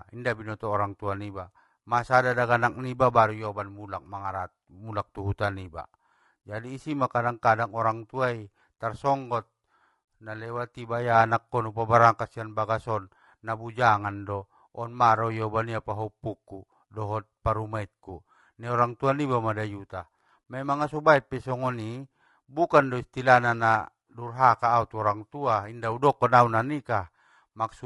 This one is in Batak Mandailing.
inda binoto orang tua niba, ma sada daganak niba, baru ioban mulak mangaratt- mulak tu huta niba, jadi isima kadang kadang orang tuai, tarsonggot, nalewat i baya anakkon upa barangkat sian bagas on, na bujangan do, on ma ro ioban ia pahoppuku dot parumaenku, ning orang tua niba mada i uta, memang aso ubaen pe songoni, bukan do istilahna na durhaka au tu orang tua inda udokon au na nikah,